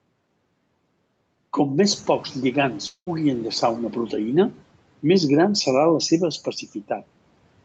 Com més pocs lligands pugui enllaçar una proteïna, més gran serà la seva especificitat.